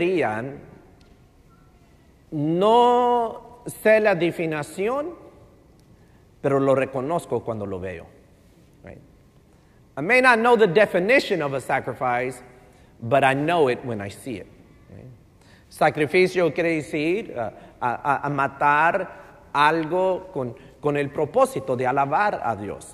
dirían no sé la definición, pero lo reconozco cuando lo veo. I may not know the definition of a sacrifice, but I know it when I see it. Sacrificio quiere decir uh, matar algo con, el propósito de alabar a Dios,